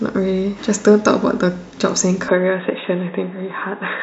not really just don't talk about the jobs and career section I think very hard